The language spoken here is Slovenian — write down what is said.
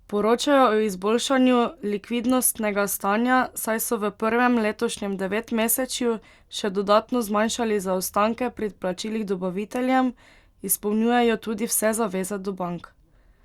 Poročajo o izboljšanju likvidnostnega stanja, saj so v prvem letošnjem devetmesečju še dodatno zmanjšali zaostanke pri plačilih dobaviteljem, izpolnjujejo tudi vse zaveze do bank.